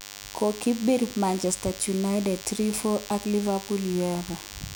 Kokibir Manchester United 3-0ak Liverpool:Uefa.